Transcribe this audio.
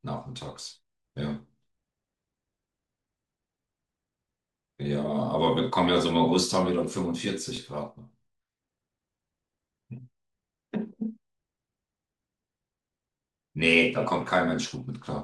nachmittags. Ja. Ja, aber wir kommen ja so im August haben wir dann 45 Grad. Ne? Nee, da kommt kein Mensch gut mit klar.